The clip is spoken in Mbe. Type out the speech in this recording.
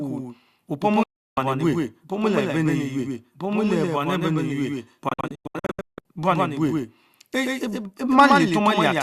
kieko opomu buan ebue, opomu leh abermeh eynerh opomu leh buam abene yuerh emaloletnom alia